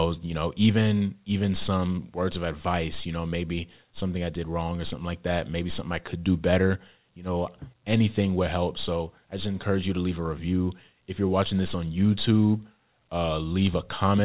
know, you know, even even some words of advice, you know, maybe something I did wrong or something like that, maybe something I could do better, you know, anything would help. So I just encourage you to leave a review. If you're watching this on YouTube, uh, leave a comment,